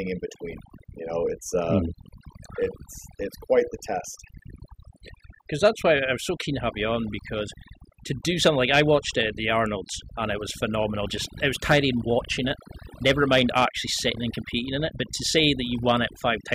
in between you know it's uh mm. it's it's quite the test because that's why i'm so keen to have you on because to do something like I watched it the Arnold's and it was phenomenal. Just it was tiring watching it. Never mind actually sitting and competing in it. But to say that you've won it five